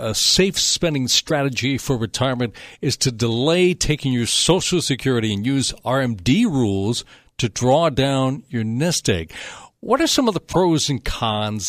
a safe spending strategy for retirement is to delay taking your Social Security and use RMD rules to draw down your nest egg. What are some of the pros and cons